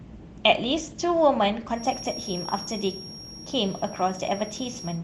at least two women contacted him after they came across the advertisements